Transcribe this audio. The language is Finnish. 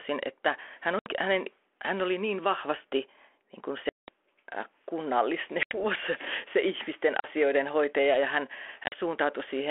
että hän, oike, hänen, hän oli niin vahvasti niin kuin se äh, kunnallisneuvos, se ihmisten asioiden hoitaja ja hän, hän suuntautui siihen,